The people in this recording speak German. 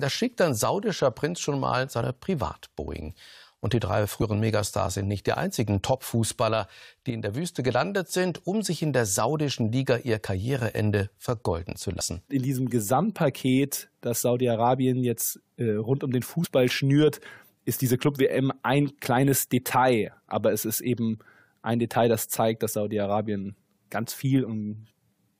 Da schickt ein saudischer Prinz schon mal seine Privatboeing. Und die drei früheren Megastars sind nicht die einzigen Top-Fußballer, die in der Wüste gelandet sind, um sich in der saudischen Liga ihr Karriereende vergolden zu lassen. In diesem Gesamtpaket, das Saudi-Arabien jetzt äh, rund um den Fußball schnürt, ist diese Club-WM ein kleines Detail. Aber es ist eben ein Detail, das zeigt, dass Saudi-Arabien ganz viel und